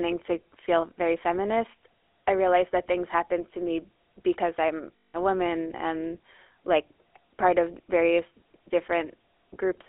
to feel very feminist. I realized that things happened to me because I'm a woman and like part of various different groups